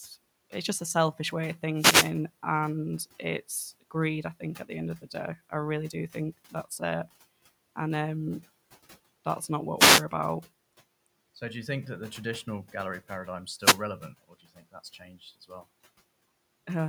it's just a selfish way of thinking and it's greed i think at the end of the day i really do think that's it and um that's not what we're about so do you think that the traditional gallery paradigm's still relevant or do you think that's changed as well uh,